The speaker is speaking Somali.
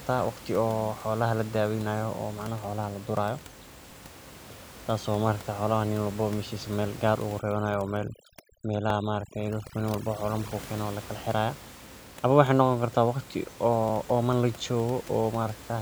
kartaa in aa xolaha durani hayso ama wa aa daweyni haso ama waxee noqoni kartaa marki aa xolaha biyaha geyneso oo dawa sineyso si aa cafimaadkodha ola socoto aniga